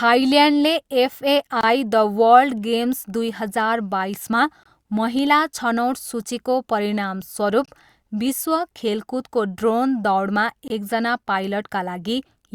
थाइल्यान्डले FAI the world games दुई हजार बाइसमा महिला छनोट सूचीको परिणामस्वरूप विश्व खेलकुदको ड्रोन दौडमा एकजना पाइलटका लागि